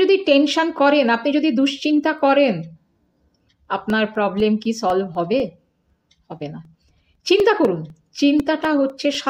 যদি টেনশান করেন আপনি যদি দুশ্চিন্তা করেন আপনার প্রবলেম কি সলভ হবে হবে না চিন্তা করুন চিন্তাটা হচ্ছে